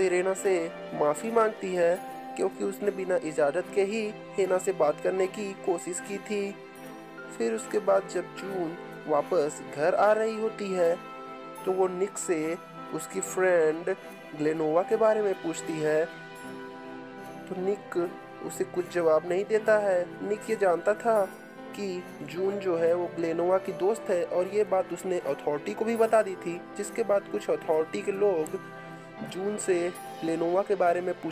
Serena से माफ़ी मांगती है क्योंकि उसने बिना इजाज़त के ही हेना से बात करने की कोशिश की थी फिर उसके बाद जब जून वापस घर आ रही होती है तो वो निक से उसकी फ्रेंड ग्लेनोवा के बारे में पूछती है तो निक उसे कुछ जवाब नहीं देता है निक ये जानता था कि जून जो है वो ग्लेनोवा की दोस्त है और ये बात उसने अथॉरिटी को भी बता दी थी जिसके बाद कुछ अथॉरिटी के लोग जून से ग्लेनोवा के बारे में